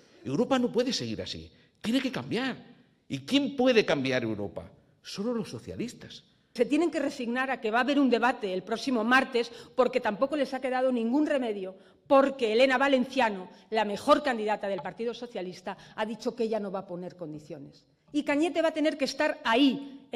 Europa no puede seguir así. Tiene que cambiar. ¿Y quién puede cambiar Europa? Solo los socialistas se tienen que resignar a que va a haber un debate el próximo martes porque tampoco les ha quedado ningún remedio, porque Elena Valenciano, la mejor candidata del Partido Socialista, ha dicho que ella no va a poner condiciones. Y Cañete va a tener que estar ahí,